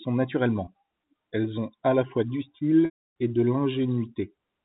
sont naturellement : elles ont à la fois du style et de l'ingénuité.